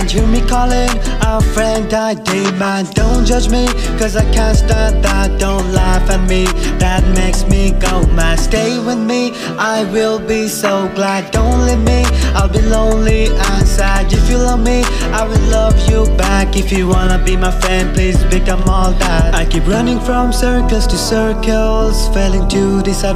Hear me calling our friend I demand Don't judge me cause I can't stand that Don't laugh at me, that makes me go mad Stay with me, I will be so glad Don't leave me, I'll be lonely and sad If you love me, I will love you back If you wanna be my friend, please become all that I keep running from circles to circles Failing to decide